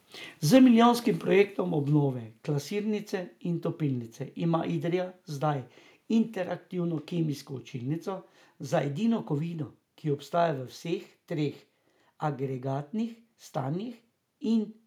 Z milijonskim projektom obnove klasirnice in topilnice ima Idrija zdaj interaktivno kemijsko učilnico za edino kovino, ki obstaja v vseh treh agregatnih stanjih in